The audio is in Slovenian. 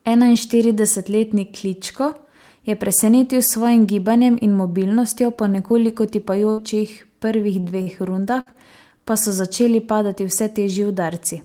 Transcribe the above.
Enainštiridesetletni Kličko je presenetil s svojim gibanjem in mobilnostjo, po nekoliko tipajočih prvih dveh rundah pa so začeli padati vse težji udarci.